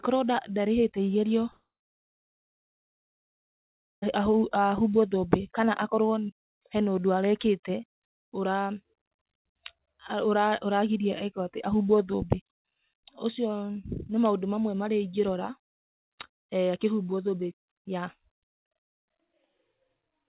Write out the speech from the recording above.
angikorwo ndarĩhĩte igerio ahumbwo thũmbĩ kana akorwo hena ũndũ arekĩte ũra ũragiria ekwatĩ ahumbwo thũmbĩ. Ũcio nĩ maũndũ marĩa ingĩrora akĩhumbwo thũmbĩ ya